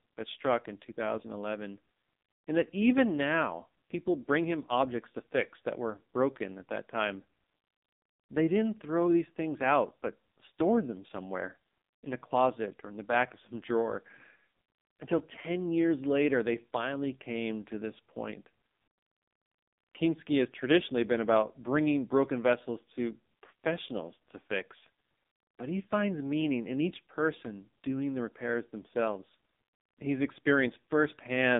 that struck in 2011, and that even now, people bring him objects to fix that were broken at that time. They didn't throw these things out, but stored them somewhere in a closet or in the back of some drawer until 10 years later they finally came to this point. Kintsugi has traditionally been about bringing broken vessels to professionals to fix, but he finds meaning in each person doing the repairs themselves. He's experienced firsthand